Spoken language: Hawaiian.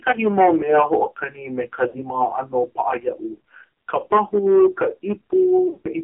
kekahi mau mea hoʻokani me ka lima ʻano paʻa iaʻu. Ka pahu, ka ipu, ka